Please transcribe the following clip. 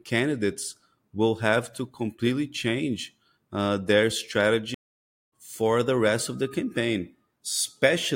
candidates will have to completely change uh, their strategy for the rest of the campaign, especially